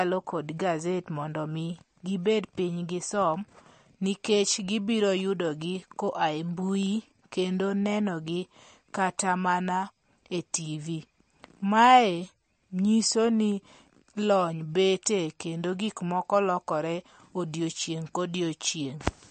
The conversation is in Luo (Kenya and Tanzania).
kod gazette mondo mi gibed piny gisem nikech gibiro yudo gi ko ae mbui kendo nenogi kata mana e TV. Mae nyiso ni lony bete kendo gik moko lokore odiochieng' kodiochieng'.